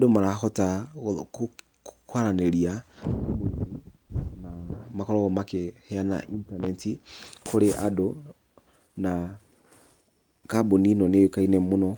ũndũ marahota gũtho kũ kwaranĩria makoragwo makĩheyana intaneti kũrĩ andũ, na kambuni ĩno nĩ yũĩkaine mũno